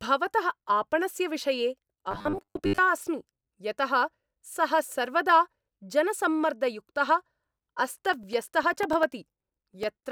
भवतः आपणस्य विषये अहं कुपिता अस्मि, यतः सः सर्वदा जनसम्मर्दयुक्तः, अस्तव्यस्तः च भवति, यत्र